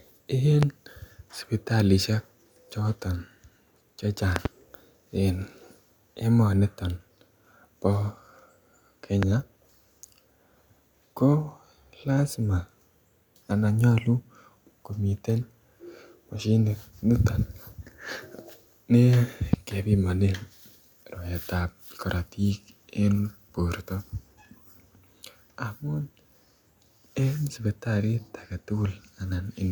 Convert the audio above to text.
En sipitalisiek chechang en emoni bo Kenya ko lazima anan nyolu komiten mashinit niton ne kebimonen rwaet ab korotik en borto amun en sipitalit age tugul anan